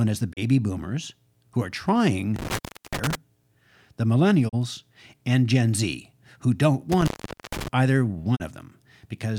as the baby boomers, who are trying the millennials, and Gen Z, who don't want either one of them because